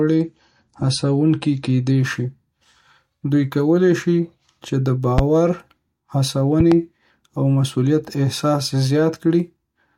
هڅونکی کیدی شي. دوی کولی شي د باور، هڅونې، او د مسؤلیت احساس زیات کړي،